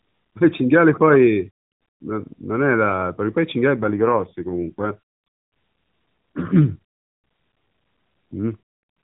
Poi i cinghiali poi no- non è da... perché poi i cinghiali belli grossi comunque. eh. Mm.